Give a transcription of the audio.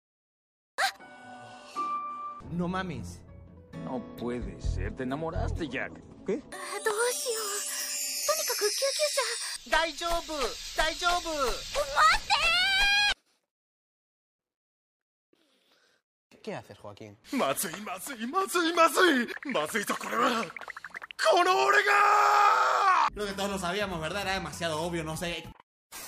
mames. No puede ser, te enamoraste, Jack. ¿Qué? ¡Mate! Ah, ¿Qué haces, Joaquín? ¡Matsui, Matsui, Matsui, Matsui! ¡Matsui, Tokureba! ¡Con Orega! Lo que todos lo sabíamos, ¿verdad? Era demasiado obvio, no sé.